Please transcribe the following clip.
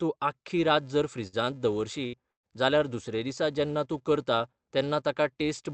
तूं आख्खी रात जर फ्रिजांत दवरशी, जाल्यार दुसरे दिसा जेन्ना तूं करता, तेन्ना ताका टॅस्ट बरी येता.